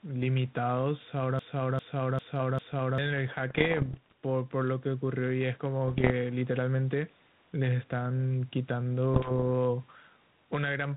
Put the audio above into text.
limitados ahora en el jaque por, por lo que ocurrió y es como que literalmente les están quitando una gran